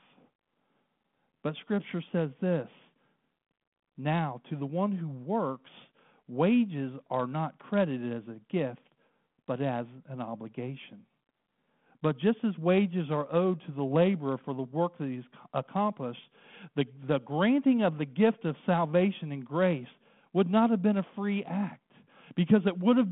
But Scripture says this now, to the one who works, wages are not credited as a gift, but as an obligation. But just as wages are owed to the laborer for the work that he's accomplished, the, the granting of the gift of salvation and grace would not have been a free act because it would have